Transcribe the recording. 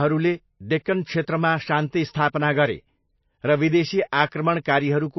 डेक्कन क्षेत्रमा शान्ति स्थापना गरे र विदेशी आक्रमणकारीहरूको